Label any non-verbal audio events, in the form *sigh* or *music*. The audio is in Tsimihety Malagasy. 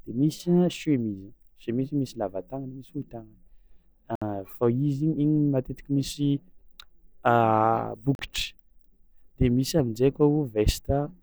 de misy a chemise chemise misy lava tàgnana, misy fohy tàgnana *hesitation* fao izy igny matetiky misy *noise* *hesitation* bokotry de misy amin-jay koa o veste